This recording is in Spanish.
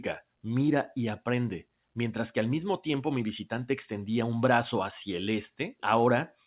mira y aprende. Mientras que al mismo tiempo mi visitante extendía un brazo hacia el este, ahora